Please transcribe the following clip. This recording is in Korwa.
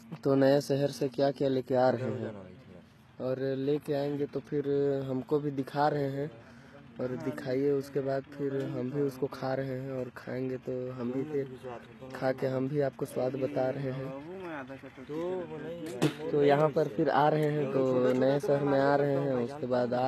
तो नए शहर से क्या क्या लेकर आ रहे अउ खा रहे है। तो क्या खा रहे तो हमें क्या खिला रहे है तो हम भी बैठ कर खा रहे है। अउ खायेंगे तो हम भी स्वाद बता रहे है की नए शहर से आ रहे है। अउ कुछ खिला